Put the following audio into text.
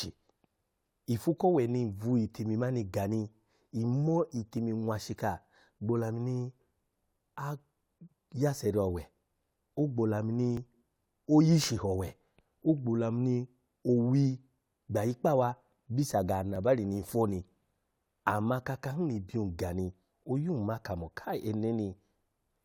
ife kowe ni nvu itimi mani gani nmo itimi nwashika gbo olamuni a yasari owe, ogbo olamuni oyishi ho owe, ogbo olamu ni owi gbayi kpa awa bisa ga banabari ni nfo ni. Ama akakan ni byun ga ni oyun ma kamo kai, eneni